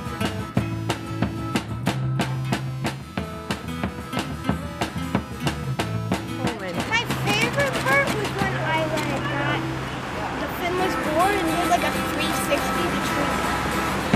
60